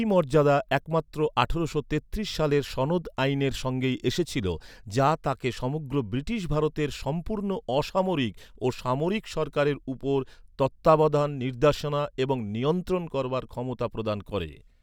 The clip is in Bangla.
মর্যাদা একমাত্র আঠারোশো তেত্রিশ সালের সনদ আইনের সঙ্গেই এসেছিল, যা তাঁকে সমগ্র ব্রিটিশ ভারতের "সম্পূর্ণ অসামরিক ও সামরিক সরকারের উপর তত্ত্বাবধান, নির্দেশনা এবং নিয়ন্ত্রণ" করবার ক্ষমতা প্রদান করে।